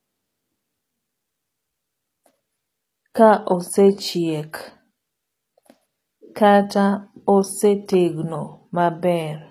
ka osechiek kata osetegno maber.